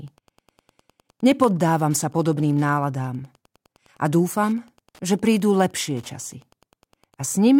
nepoddávam sa podobným náladám a dúfam, že prídu lepšie časy. A s nimi